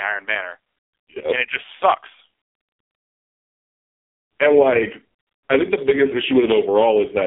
Iron Banner, and it just sucks. And like, I think the biggest issue with it overall is that